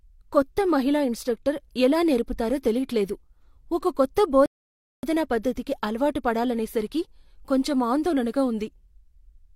కొత్త మహిళా ఇన్స్ట్రక్టర్ ఎలా నేర్పుతారో తెలీట్లేదు. ఒక కొత్త బోధనా పద్ధతికి అలవాటు పడాలనేసరికి కొంచెం ఆందోళనగా ఉంది.